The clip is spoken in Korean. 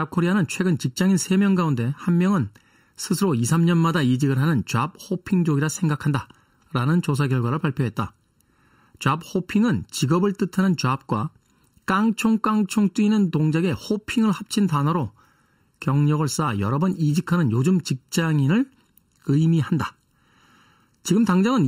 잡코리아는 최근 직장인 3명 가운데 1명은 스스로 2, 3년마다 이직을 하는 잡 호핑족이라 생각한다. 라는 조사 결과를 발표했다. 잡 호핑은 직업을 뜻하는 잡과 깡총깡총 뛰는 동작에 호핑을 합친 단어로 경력을 쌓아 여러 번 이직하는 요즘 직장인을 의미한다. 지금 당장은